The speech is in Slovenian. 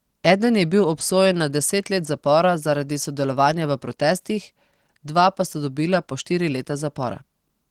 Eden je bil obsojen na deset let zapora zaradi sodelovanja v protestih, dva pa sta dobila po štiri leta zapora.